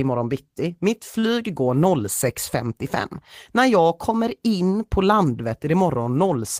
imorgon bitti. Mitt flyg går 06.55. När jag kommer in på Landvetter imorgon